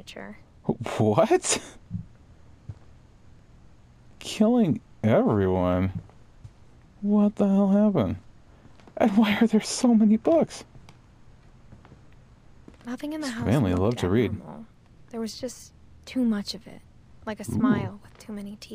furniture. What? Killing everyone? What the hell happened? And why are there so many books? Nothing in the His house. Family loved to read. There was just too much of it, like a Ooh. smile with too many